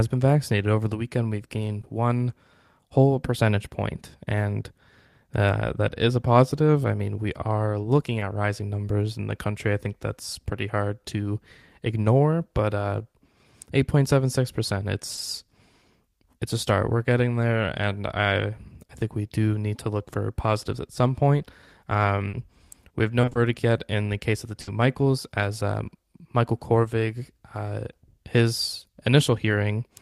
been vaccinated. Over the weekend, we've gained one whole percentage point, and uh, that is a positive. I mean, we are looking at rising numbers in the country. I think that's pretty hard to ignore, but uh, 8.76%, it's it's a start. We're getting there, and I think we do need to look for positives at some point. Um, we have no verdict yet in the case of the two Michaels, as um, Michael Korvig, uh, his initial hearing